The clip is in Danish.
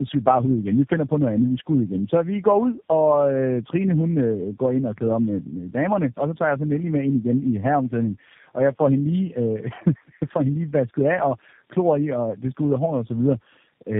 skal vi bare ud igen. Vi finder på noget andet. Vi skal ud igen. Så vi går ud, og øh, Trine, hun øh, går ind og klæder om med, med damerne, og så tager jeg så Nelly med ind igen i herreomklædning. Og jeg får hende lige, øh, får hende lige vasket af og klor i, og det skal ud af håret og så videre. Øh,